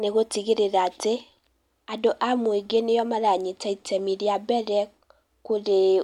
nĩ gũtigĩrĩra atĩ, andũ a mũingĩ nĩo maranyita itemi rĩa mbere, kũrĩ